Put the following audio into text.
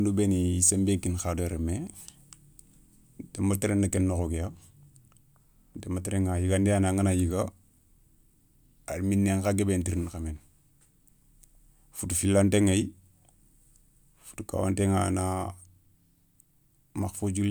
béni i ya senbe nkina hadama remme denba téréna ké nokho ké ya, denba téréηa yigandé yani angana yiga a ya minné nkha guébé ntirindi kha méné, foutou filanté ηéyi, foutou kawantéηa na makha fodji